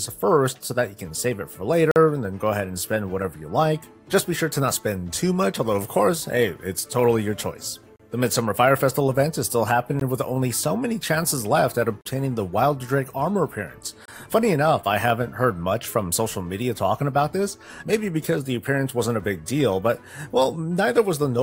first so that you can save it for later and then go ahead and spend whatever you like. Just be sure to not spend too much, although of course, hey, it's totally your choice. The Midsummer Fire Festival event is still happening with only so many chances left at obtaining the Wild Drake armor appearance. Funny enough, I haven't heard much from social media talking about this, maybe because the appearance wasn't a big deal, but well, neither was the